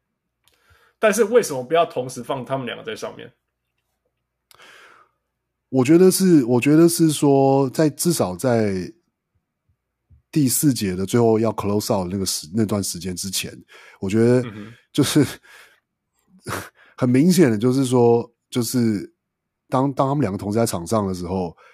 但是为什么不要同时放他们两个在上面？我觉得是，我觉得是说，在至少在第四节的最后要 close out 那个时那段时间之前，我觉得就是 很明显的，就是说，就是当当他们两个同时在场上的时候。